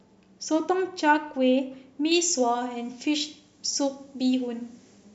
Sotong Char Kway Mee Sua and fish soup bee hoon